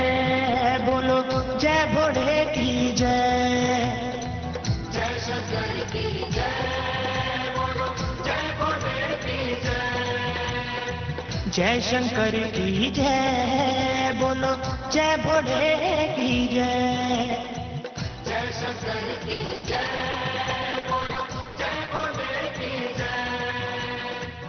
जय बोलो जय भोले की जय जय शंकर की जय बोलो जय भोले की जय जय शंकर की जय बोलो जय बोढ़े की